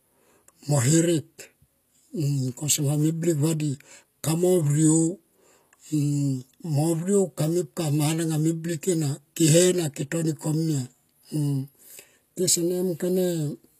mo herek kom soma meblik va di kamo vrou, mo vriou kamep ka mana anga me blik ena kene na ketoni komia. Kesene mung kone